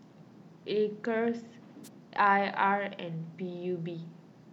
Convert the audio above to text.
Acres I R and P U B